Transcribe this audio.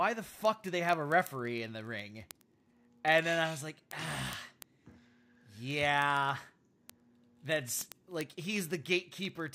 the fuck do they have a referee in the ring? And then I was like, ah, yeah, that's like he's the gatekeeper